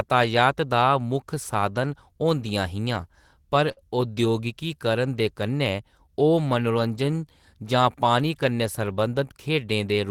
यातायात दा मुक्ख साधन होंदियां हियां, पर औद्योगिकीकरण दे कन्नै ओह्‌‌ मनोरंजन जां पानी कन्नै सरबंधत खेढै दे